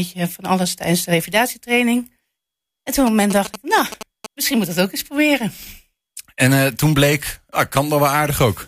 beetje van alles tijdens de revalidatietraining. En toen op moment dacht ik, nou, misschien moet ik het ook eens proberen. En eh, toen bleek, ah, kan dat wel aardig ook?